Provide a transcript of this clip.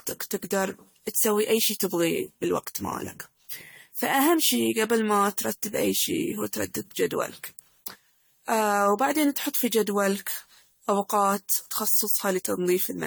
وقتك تقدر تسوي أي شي تبغيه في الوقت مالك. فأهم شي قبل ما ترتب أي شي هو ترتب جدولك. أأ- وبعدين تحط في جدولك أوقات تخصصها لتنظيف